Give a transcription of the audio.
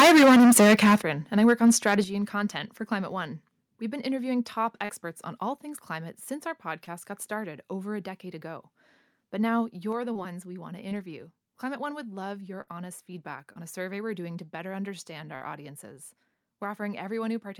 Hi, everyone. I'm Sarah Catherine, and I work on strategy and content for Climate One. We've been interviewing top experts on all things climate since our podcast got started over a decade ago. But now you're the ones we want to interview. Climate One would love your honest feedback on a survey we're doing to better understand our audiences. We're offering everyone who